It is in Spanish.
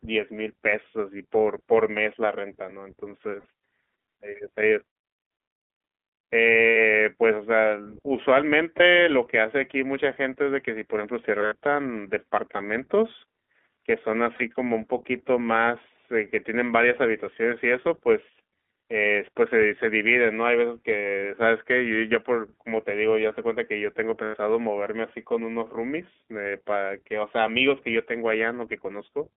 diez mil pesos así por, por mes la renta, ¿no? Entonces, ahí, eh, pues, o sea, usualmente lo que hace aquí mucha gente es de que si, por ejemplo, se rentan departamentos que son así como un poquito más, eh, que tienen varias habitaciones y eso, pues, eh, pues se, se dividen, ¿no? Hay veces que, ¿sabes qué? Yo, yo por, como te digo, ya se cuenta que yo tengo pensado moverme así con unos roomies, eh, para que, o sea, amigos que yo tengo allá, no que conozco,